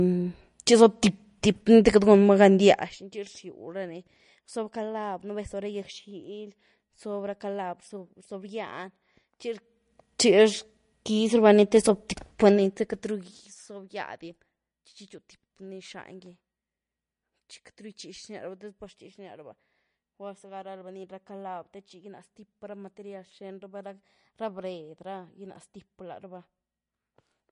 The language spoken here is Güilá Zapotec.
txi zob tip-tip ni te queity gun ma gan ndyax ny, txi rxyw rani zoob calav, nu8’ vez loo ra gyag-xily, zob ra calav, rzob- rzob gyany, txi txi rquiz rabany te zob ti ni te queity ru’ zoob gýa diny, txi txú tip ni xan gy, txi queity ru guitxitx diny laraba te después rtxytx ny laraba, gula’ zyga la ra albañil, la ra calav te txi ginaz tip ra material xten raba, ra – ra bred ra, gynaz tip rany.